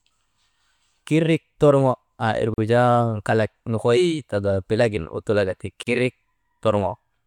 Kirik torŋo aa irgu jaa kalak nokoy taka bilagin uttulaka kirik torŋoo